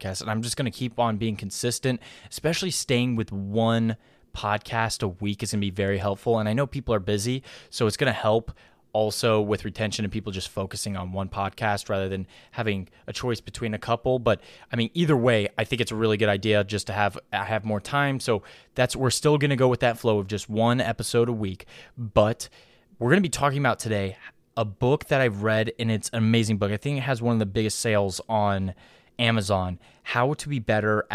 And I'm just going to keep on being consistent, especially staying with one podcast a week is going to be very helpful. And I know people are busy, so it's going to help also with retention and people just focusing on one podcast rather than having a choice between a couple. But I mean, either way, I think it's a really good idea just to have have more time. So that's we're still going to go with that flow of just one episode a week, but we're going to be talking about today a book that I've read and it's an amazing book. I think it has one of the biggest sales on Amazon, How to Be Better